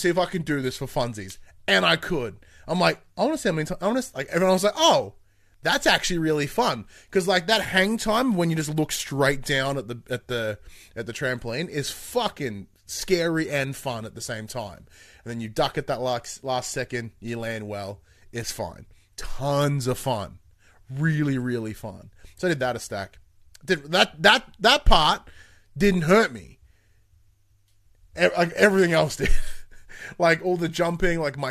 see if I can do this for funsies, and I could. I'm like, I want to see how many times. I want to like everyone was like, oh, that's actually really fun because like that hang time when you just look straight down at the at the at the trampoline is fucking scary and fun at the same time. And then you duck at that last last second, you land well. It's fine. Tons of fun. Really, really fun. So I did that a stack did that that that part didn't hurt me. like everything else did. like all the jumping, like my